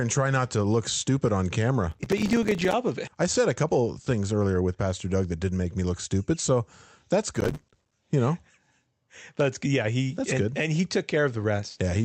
and try not to look stupid on camera. But you do a good job of it. I said a couple things earlier with Pastor Doug that didn't make me look stupid, so that's good. You know, That's yeah. He That's and, good. and he took care of the rest. yeah, he,